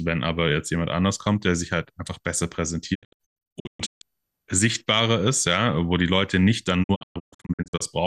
du, wenn aber jetzt jemand anders kommt, der sich halt einfach besser präsentiert und sichtbarer ist, ja, wo die Leute nicht dann nur anrufen, wenn sie was brauchen,